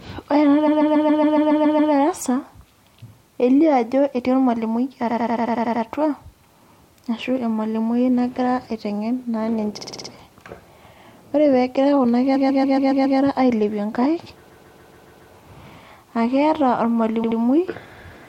Ore ena darasa, elio ajo etii ormalimui atua, ashu emalimui nagira aiteng'en naa ninche. Ore pegira kuna kera ailepie nkaik, akeeta ormalimui,